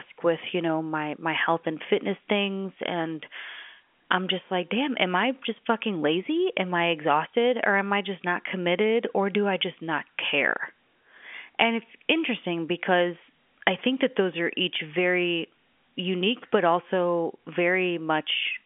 with, you know, my my health and fitness things. And I'm just like, damn, am I just fucking lazy? Am I exhausted? Or am I just not committed? Or do I just not care? And it's interesting because I think that those are each very unique, but also very much